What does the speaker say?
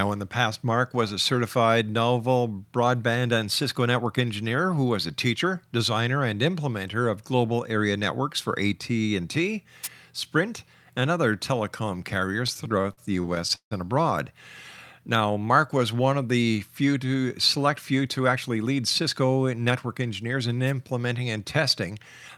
Now, in the past, Mark was a certified Novell broadband and Cisco network engineer who was a teacher, designer, and implementer of global area networks for AT&T, Sprint, and other telecom carriers throughout the U.S. and abroad. Now, Mark was one of the few to select few to actually lead Cisco network engineers in implementing and testing